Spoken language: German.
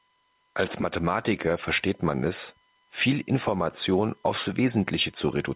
Als Mathematiker versteht man es, viel Information aufs Wesentliche zu